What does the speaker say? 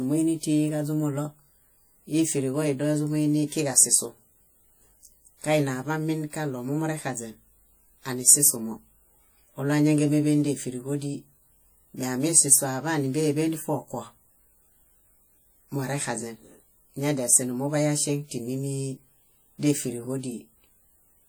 monimuinitiĩ kaźumuɭo íi fíriġoi doźumuinikiġasisu kainiaḃamin kaɭo mumurexaźen, anisisumo óɭũañangemeḃe nídefirigodii. Meamisisue aḃaan nímbeiḃe nifokuwo, morexaźen moñadianumuḃe yaŝeŋ timimii défiriġodii.